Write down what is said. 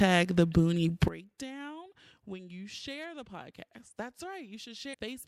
hashtag The Boonie Breakdown when you share the podcast. That's right, you should share Facebook,